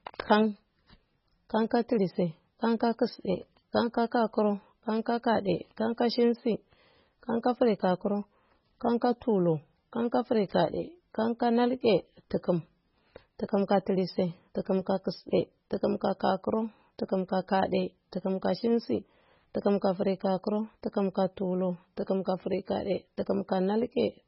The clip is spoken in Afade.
kan kan katlise kankakisde kanka gakuro kanka gade kankashenshi kanka girgakuro kanka tulur kanka grigade kanka nalge tugum tugumkakatlise tukumka kakisde tukumka kaga tukumka kagade tukumka shensi tukumka girgakuro tukumka tulur tukumka grigade tukumka nalge